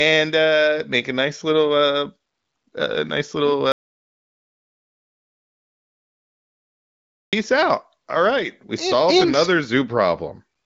and uh, make a nice little uh, a nice little uh, Peace out. All right, we and, solved and, another zoo problem.